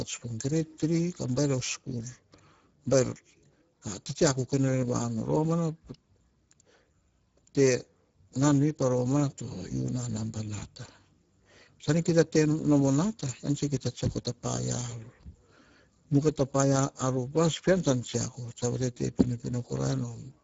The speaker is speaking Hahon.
tavuts po grade tiri, ka baer o skul, ka tete akuk e nor en vanu. Romana, nan vi pa romana, to u na naba nata. Kita te nom o nata, ean tsa kita tsiako ta pae ar. Mukae ta paia ar upas pean tsan tsiako, tsa va tete pinopino kora nom.